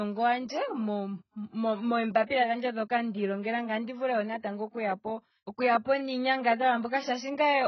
uunongo wandje, meembapila dhandje dhoka ndiilongela, ngaye ndi vule natango okuyapo, okuyapo niinyangadhalwa mbyoka shaashi ngaye